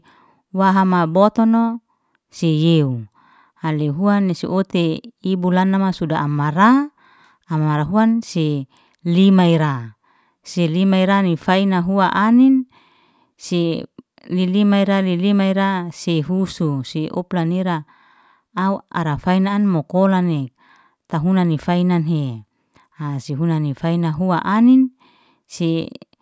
Wahama botuno sei ye'u. Haley huan sei ute i bula nama suda amara, amara huan sei lima ira, sei lima ira ni faina hu anin, sei lilima ira lilima ira se husu se opla nira au ara faina'an mukolani, tahunani fai nan'hi ha si huna faina hua anin se.